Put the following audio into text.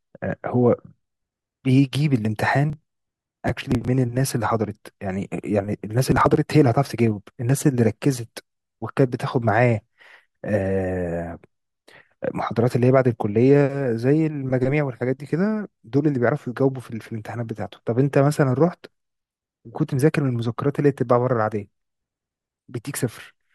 آه هو بيجيب الامتحان اكشلي من الناس اللي حضرت يعني يعني الناس اللي حضرت هي اللي هتعرف تجاوب الناس اللي ركزت وكانت بتاخد معاه آه محاضرات اللي هي بعد الكلية زي المجاميع والحاجات دي كده دول اللي بيعرفوا يجاوبوا في, ال- في الامتحانات بتاعته طب انت مثلا رحت وكنت مذاكر من المذكرات اللي هي بتتباع بره العادية بيديك صفر